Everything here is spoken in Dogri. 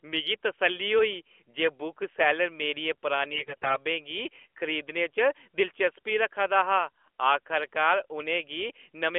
मिगी तसल्ली होई जे बुकसैल्लर मेरियें परानियें कताबें गी खरीदने च दिलचस्पी रखदा हा। आखरकार उʼनें गी नमें